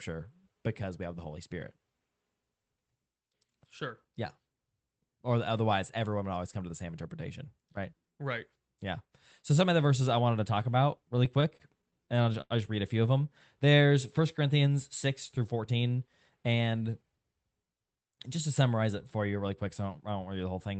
Scripture because we have the Holy Spirit. Sure. Yeah. Or otherwise, everyone would always come to the same interpretation, right? Right. Yeah. So some of the verses I wanted to talk about really quick, and I'll just, I'll just read a few of them. There's First Corinthians 6 through 14. And just to summarize it for you really quick, so I don't, not read the whole thing